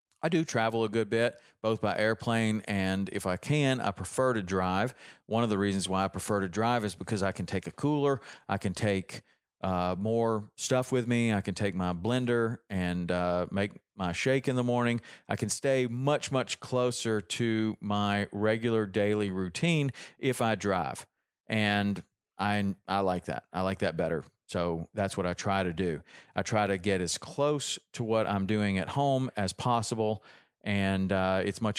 I do travel a good bit, both by airplane and if I can, I prefer to drive. One of the reasons why I prefer to drive is because I can take a cooler, I can take uh, more stuff with me. I can take my blender and uh, make my shake in the morning. I can stay much, much closer to my regular daily routine if I drive. And I, I like that. I like that better. So that's what I try to do. I try to get as close to what I'm doing at home as possible. And uh, it's much